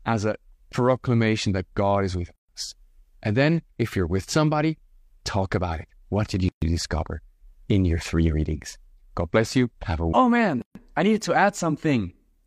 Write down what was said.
as a proclamation that God is with us. And then, if you're with somebody, talk about it. What did you discover in your three readings? God bless you. Have a. Oh man, I needed to add something.